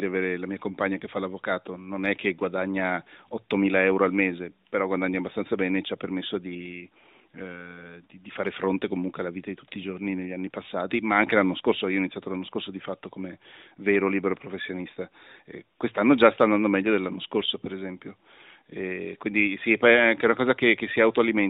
di avere la mia compagna che fa l'avvocato, non è che guadagna 8.000 euro al mese, però guadagna abbastanza bene e ci ha permesso di, eh, di, di, fare fronte comunque alla vita di tutti i giorni negli anni passati, ma anche l'anno scorso, io ho iniziato l'anno scorso di fatto come vero libero professionista, eh, quest'anno già sta andando meglio dell'anno scorso per esempio. Eh, quindi sì, poi è anche una cosa che, che si autoalimenta,